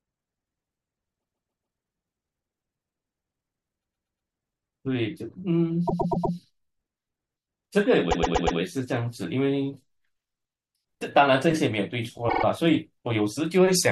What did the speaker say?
对，就嗯，这个我也是这样子，因为。这当然这些没有对错啦，所以我有时就会想